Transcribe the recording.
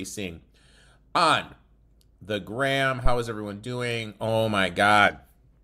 racing on the gram. How is everyone doing? Oh my God